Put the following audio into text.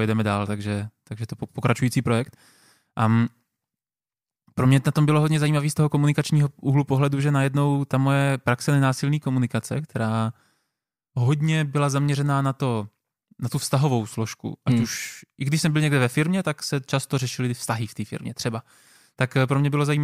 jedeme dál, takže, takže to pokračující projekt. A mm, pro mě na tom bylo hodně zajímavé z toho komunikačního úhlu pohledu, že najednou ta moje praxe nenásilné komunikace, která hodně byla zaměřená na to, na tu vztahovou složku. Ať hmm. už, i když jsem byl někde ve firmě, tak se často řešili vztahy v té firmě třeba. Tak eh, pro mě bylo